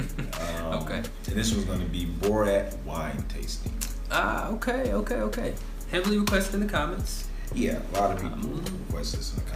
um, okay. And this one's gonna be Borat wine tasting. Ah, okay, okay, okay. Heavily requested in the comments. Yeah, a lot of people um, request this in the